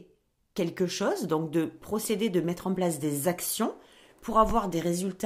quelque chose, donc de procéder, de mettre en place des actions pour avoir des résultats